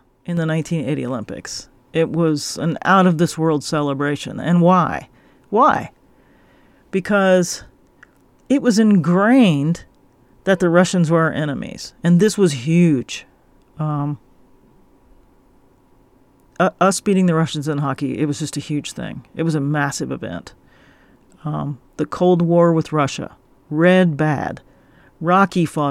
in the 1980 Olympics. It was an out of this world celebration. And why? Why? Because it was ingrained that the Russians were our enemies. And this was huge. Um, uh, us beating the Russians in hockey, it was just a huge thing. It was a massive event. Um, the Cold War with Russia, red bad. Rocky fought